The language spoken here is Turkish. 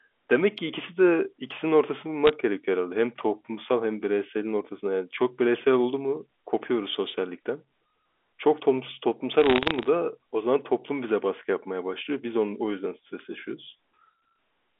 Demek ki ikisi de ikisinin ortasını bulmak gerekiyor herhalde. Hem toplumsal hem bireyselin ortasına. Yani çok bireysel oldu mu kopuyoruz sosyallikten. Çok tom- toplumsal oldu mu da o zaman toplum bize baskı yapmaya başlıyor. Biz onun, o yüzden stres yaşıyoruz.